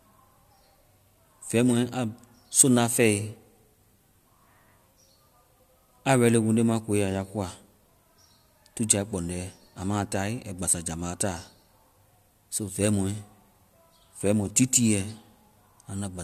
Vɛi mɔɛ aa soŋda fɛe aa ready wundema koe ya, ya koa, tu jae kpɔŋdɛ. Aa ma tae, ai gbasajamba taa. So vɛi mɔɛ, vɛi mo tiitiiɛ, anda